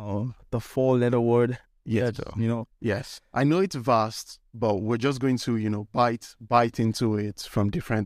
No, the four letter word. Yes, that, you know. Yes, I know it's vast, but we're just going to you know bite bite into it from different